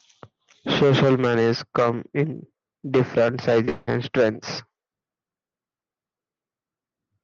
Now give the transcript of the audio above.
Social manias come in different sizes and strengths.